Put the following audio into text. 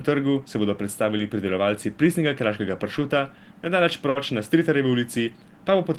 trgu se bodo predstavili pridelovalci pristnega kraškega pršuta, nedaleč proč na Stritarjevi ulici pa bo